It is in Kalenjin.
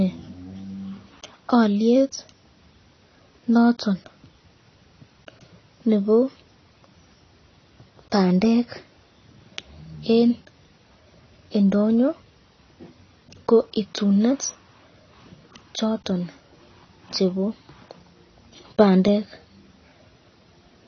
oliet noton nebo pandek eng ndonyo ko itunet choton chebo pandek